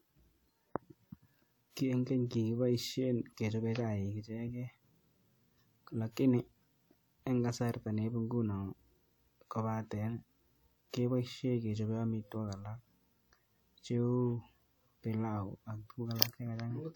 Kii en keny kikiboishen kechoben chaik icheken lakini eng' kasarieb ing'unon kobaten keboishen kechoben amitwokik alak cheuu bilau ak tukuk alak